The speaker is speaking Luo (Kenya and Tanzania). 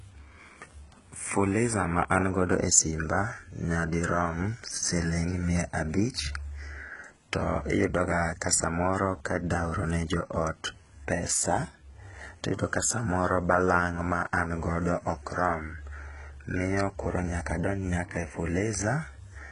Fuliza ma an godo e simba nyadirom siling' mia abich. To iyudo ga ka samoro ka dwa oro ne jo ot p pesa tiyudo ka samoro balang' ma an godo ok rom. Miyo koro nyaka adonj nyaka e Fuliza